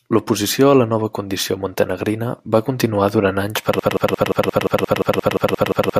L'oposició a la nova condició montenegrina va continuar durant anys per